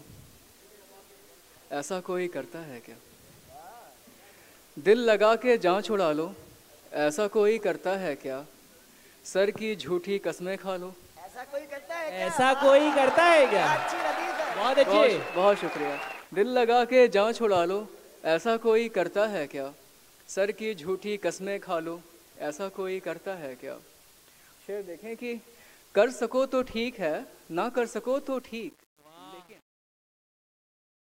ऐसा कोई करता है क्या दिल लगा के जान छुड़ा लो ऐसा कोई करता है क्या सर की झूठी कस्में खा लो ऐसा कोई करता है क्या? ऐसा कोई करता है क्या बहुत अच्छी बहुत शुक्रिया दिल लगा के जान छुड़ा लो ऐसा कोई करता है क्या सर की झूठी कस्में खा लो ऐसा कोई करता है क्या शेर देखें कि कर सको तो ठीक है ना कर सको तो ठीक लेकिन कर